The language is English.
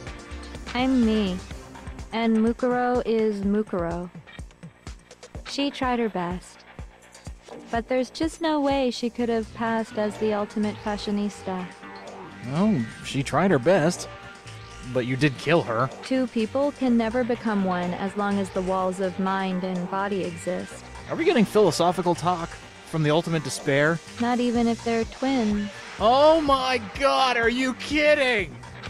I'm me, and Mukuro is Mukuro. She tried her best, but there's just no way she could have passed as the ultimate fashionista. Oh, she tried her best, but you did kill her. Two people can never become one as long as the walls of mind and body exist. Are we getting philosophical talk? from the ultimate despair? Not even if they're twins. Oh my god, are you kidding?